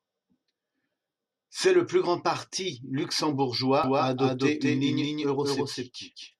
C'est le plus grand parti luxembourgeois à adopter une ligne eurosceptique.